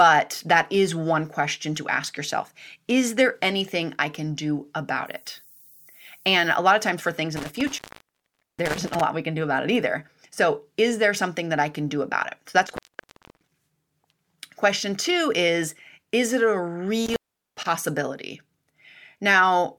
but that is one question to ask yourself Is there anything I can do about it? And a lot of times for things lot we can do about it either. So, is there something that I can do about it? So, that's Question two is Is it a real possibility? Now,